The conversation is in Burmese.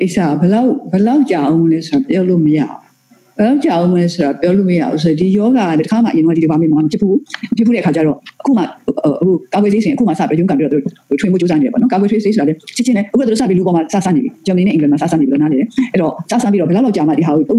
အိစာဘလောက်ဘလောက်ကြာအောင်လဲဆိုတာပြောလို့မရဘူးဘလောက်ကြာအောင်လဲဆိုတာပြောလို့မရဘူးဆိုတော့ဒီယောဂကလည်းတခါမှအရင်တော့ဒီဒီဘာမှမဖြစ်ဘူးဖြစ်ဘူးတဲ့အခါကျတော့အခုမှအခုကာကွယ်ဆေးရှင်အခုမှစပြီးရုန်းကန်ပြီးတော့သူတို့ထွင်မှုစူးစမ်းနေရပေါ့နော်ကာကွယ်ဆေးဆိုတာလည်းချစ်ချင်းလည်းအခုတော့သူတို့စပြီးလူပေါ်မှာစစနေပြီဂျာမနီနဲ့အင်္ဂလန်မှာစဆန်းနေပြီးတော့နားလေတယ်အဲ့တော့စဆန်းပြီးတော့ဘယ်လောက်လောက်ကြာမှဒီဟာကိုသုံး